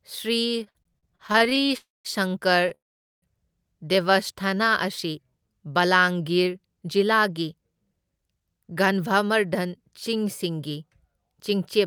ꯁ꯭ꯔꯤ ꯍꯔꯤꯁꯪꯀꯔ ꯗꯦꯚꯁꯊꯥꯅꯥ ꯑꯁꯤ ꯕꯥꯂꯥꯡꯒꯤꯔ ꯖꯤꯂꯥꯒꯤ ꯒꯟꯙꯥꯃꯔꯙꯟ ꯆꯤꯡꯁꯤꯡꯒꯤ ꯆꯤꯡꯆꯦꯞꯇ